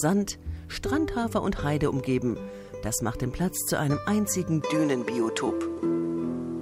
Sand, Strandhafer und Heide umgeben. Das macht den Platz zu einem einzigen Dünenbiotop.